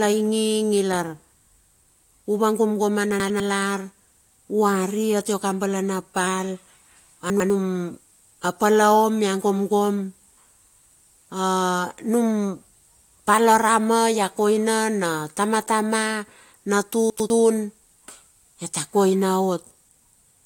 inging ilar, uvangomgom ananalar, uariatuoka balanapal, anum, a polohom ia gomgom, anum pala rama, ia koina na tamatama, na tutun iata koinaot